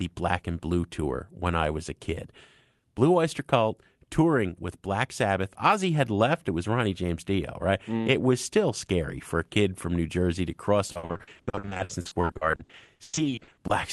the Black and Blue tour when I was a kid. Blue Oyster Cult touring with Black Sabbath. Ozzy had left. It was Ronnie James Dio, right? Mm. It was still scary for a kid from New Jersey to cross over, go to Madison Square Garden, see Black